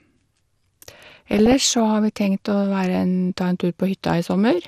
Ellers så har vi tenkt å være en ta en tur på hytta i sommer.